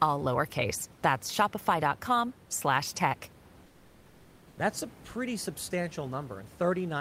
all lowercase. That's shopify.com slash tech. That's a pretty substantial number, and